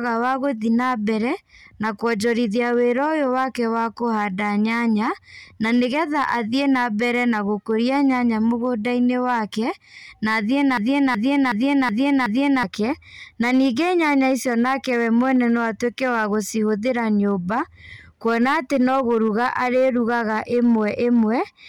wa gúthiĩ nambere na kuonjorithia wĩra ũyũ wake wa kũhanda nyanya, na nĩgetha athiĩ nambere na gũkũria nyanya mũgũnda-inĩ wake, na athiĩ yake, na ningĩ nyanya icio nake we mwene noatwĩke wa gũcihũthĩra nyũmba, kuona atĩ nogũruga arĩrugaga ĩmwe ĩmwe